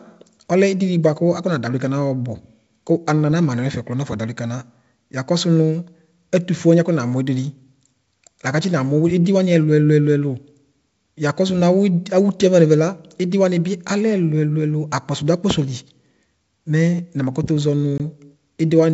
ɔlɛ ɩdidi bʋakʋ akɔnadawlɩ kana ɔbʋ kʋ anʋna mama nɔ nɛfɛ kiʋa nafɔdawli kana yakɔsʋ nʋ ɛtʋfʋe wani akɔ namʋ ɩdidi lakʋ atsɩ namʋ ɩdi wanɩ ɛlʋ ɛlʋ ɛlʋ yakɔsi ni aurdi awʋtie ava nɛvɛla ɩdi wanɩ bialɛ ɛlʋ ɛlʋ ɛlʋ akpɔsɔ dʋ akpɔsɔli mɛ nama kʋtʋ ʒɔnʋ ɩdi wanɩ